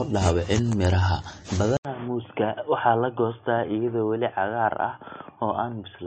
dhaawicin midhaha. Badanaa muuska waxaa la goostaa iyadoo weli cagaar ah oo aan bislaan,